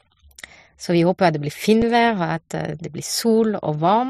Så vi håper at det blir finvær og at det blir sol og varm.